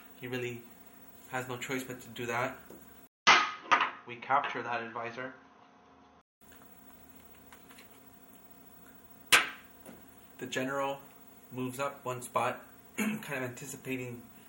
he really has no choice but to do that. We capture that advisor. The general moves up one spot, kind of anticipating